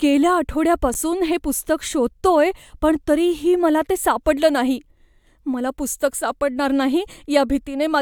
गेल्या आठवड्यापासून हे पुस्तक शोधतोय पण तरीही मला ते सापडलं नाही. मला पुस्तक सापडणार नाही या भीतीने